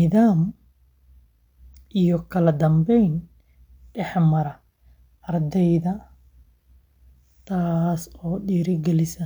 nidaam iyo kala dambeyn dhex mara ardayda, taas oo dhiirrigelisa